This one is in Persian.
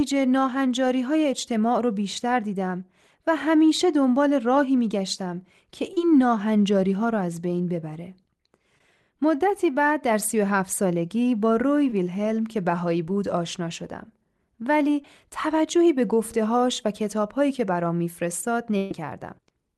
نتیجه ناهنجاری های اجتماع رو بیشتر دیدم و همیشه دنبال راهی میگشتم که این ناهنجاری ها رو از بین ببره. مدتی بعد در سی و هفت سالگی با روی ویلهلم که بهایی بود آشنا شدم. ولی توجهی به گفته هاش و کتابهایی که برام میفرستاد نمیکردم.